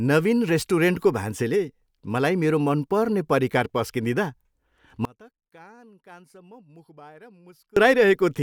नवीन रेस्टुरेन्टको भान्सेले मलाई मेरो मनपर्ने परिकार पस्किदिँदा म मुस्कुराइरहेको